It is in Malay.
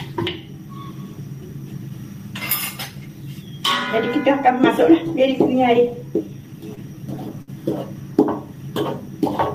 ni air.